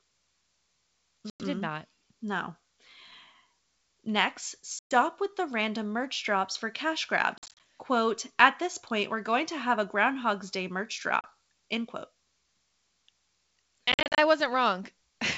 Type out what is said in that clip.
mm did not. No. Next, stop with the random merch drops for cash grabs. Quote, at this point, we're going to have a Groundhog's Day merch drop. End quote. And I wasn't wrong